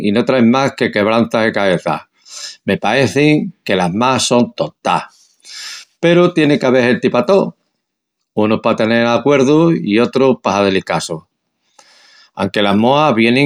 i no train más que quebranças de caeças… me pacin que las más son tontás, peru tieni qu’avel genti pa tó, unus pa tenel l’acuerdu i otrus pa hazé-lis casu. Anque las moas vienin